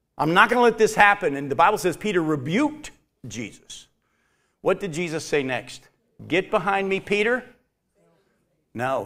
i am not going to let this happen. And the Bible says Peter rebuked Jesus. What did Jesus say next? Get behind me, Peter. No,